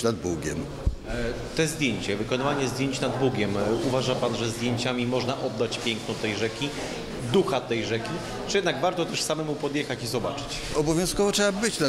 nad Bogiem. E, te zdjęcie, wykonywanie zdjęć nad Bugiem, e, uważa Pan, że zdjęciami można oddać piękno tej rzeki? ducha tej rzeki, czy jednak warto też samemu podjechać i zobaczyć? Obowiązkowo trzeba być nad